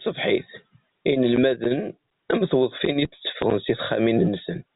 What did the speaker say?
Taṣebḥit, inelmaden am tweḍfin i d-ttefɣen seg texxamin-nsen.